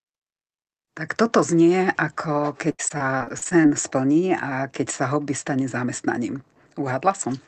Tak toto znie ako keď sa sen splní a keď sa hobby stane zamestnaním. Uhadla som.